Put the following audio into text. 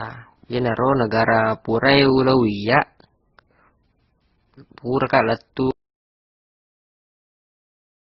yenaro negara pura eulowwi iyyaq purakaq lettuq